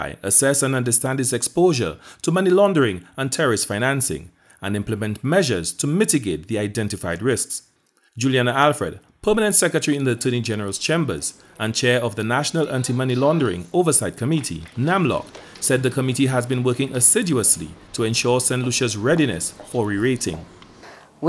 assess, and understand its exposure to money laundering and terrorist financing, and implement measures to mitigate the identified risks. Juliana Alfred, Permanent Secretary in the Attorney General's Chambers and Chair of the National Anti-Money Laundering Oversight Committee, NAMLOC, said the committee has been working assiduously to ensure St. Lucia's readiness for re-rating.